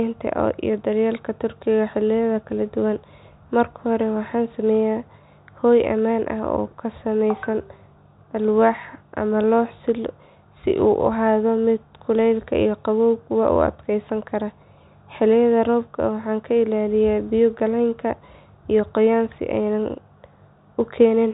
iyo daryeelka turkiga xilliyada kala duwan. Marka hore waxaan sameeyaa hoy ammaan ah oo ka samaysan alwaax ama loox si uu u ahaado mid kuleyl iyo qabowba u adkeysan kara. Xilliyada roobka waxaan ka ilaaliyaa biyo galeenka iyo qoyaan si aanay u keenin